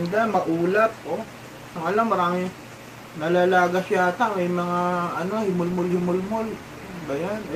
maulap, oh. Ang alam, marami nalalagas yata. May mga, ano, himulmul-himulmul. Ba yan?